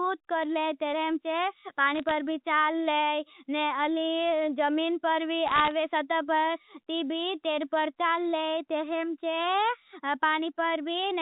करले सेंचे पानीपर भी चाल ले। जमीनपर भी अव्वे सतपर ती भी तेर पर चाल ले। तेहेंचे पानी पर भी